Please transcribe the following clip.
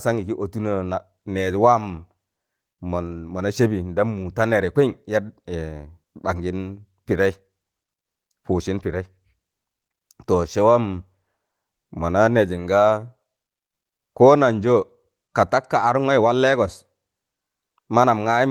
mbasanị gị ọtụnọ na n nẹẹz waam mọn mọna sẹbị ndam mu ta nẹrị kwịn yad ɗangjịn pịdẹị pụụdsịn pịdẹị to sẹ waam mọna nẹẹjị ngaa ko nang jo ka tak ka adụngọị wan legos manam gaayịm